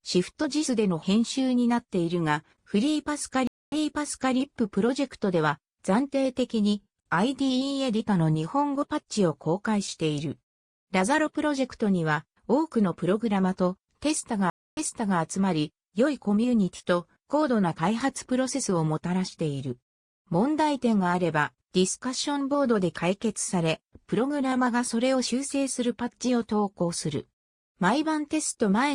シフト JIS での編集になっているが、フリーパスカリッププロジェクトでは暫定的に IDE エディタの日本語パッチを公開している。ラザロプロジェクトには多くのプログラマとテスタが集まり、良いコミュニティと高度な開発プロセスをもたらしている。問題点があればディスカッションボードで解決され、プログラマがそれを修正するパッチを投稿する。毎晩テスト前